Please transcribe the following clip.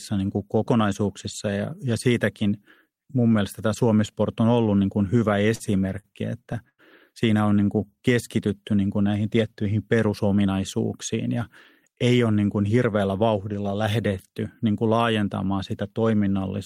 niin kuin kokonaisuuksissa ja, ja siitäkin mun mielestä tämä Suomisport on ollut niin kuin hyvä esimerkki, että siinä on niin kuin keskitytty niin kuin näihin tiettyihin perusominaisuuksiin ja ei ole niin kuin hirveällä vauhdilla lähdetty niin kuin laajentamaan sitä toiminnallisuutta